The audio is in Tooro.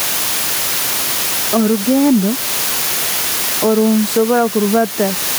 orugendo orwo nkusobora kulibata